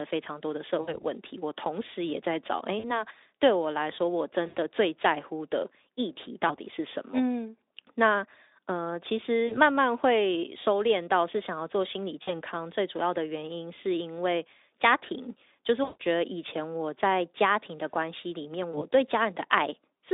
非常多的社问题，我同时也在找，哎，对我来说，我真的最在乎的议题到底是什么？嗯，那呃，其实慢慢会收敛到是想要做心理健康，最主要的原因是因为家庭。就是觉得以前我在家庭的关系里面，我对家人的爱是